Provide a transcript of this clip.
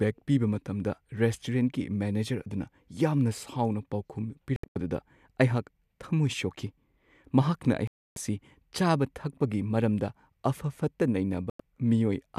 ꯄꯤꯕ ꯃꯇꯝꯗ ꯔꯦꯁꯇꯨꯔꯦꯟꯠꯀꯤ ꯃꯦꯅꯦꯖꯔ ꯑꯗꯨꯅ ꯌꯥꯝꯅ ꯁꯥꯎꯅ ꯄꯥꯎꯈꯨꯝ ꯄꯤꯔꯛꯄꯗꯨꯗ ꯑꯩꯍꯥꯛ ꯊꯝꯃꯣꯏ ꯁꯣꯛꯈꯤ ꯫ ꯃꯍꯥꯛꯅ ꯑꯁꯤ ꯆꯥꯕ-ꯊꯕꯛꯀꯤ ꯃꯔꯝꯗ ꯑꯐ-ꯐꯠꯇ ꯅꯩꯅꯕ ꯃꯤꯑꯣꯏ